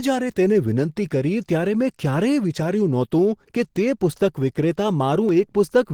જ્યારે તેને વિનંતી કરી ત્યારે મેં ક્યારેય વિચાર્યું નહોતું કે તે પુસ્તક વિક્રેતા મારું એક પુસ્તક